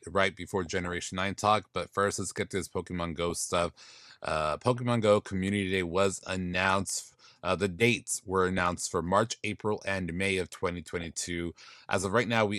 right before Generation 9 talk, but first let's get to this Pokemon Go stuff uh, Pokemon Go Community Day was announced. Uh, the dates were announced for March, April, and May of 2022. As of right now, we